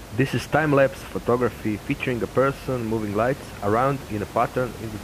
This is time lapse photography featuring a person moving lights around in a pattern in the